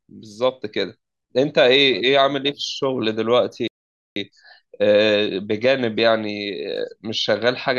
بالظبط كده انت ايه ايه عامل ايه في الشغل دلوقتي آه بجانب يعني آه مش شغال حاجة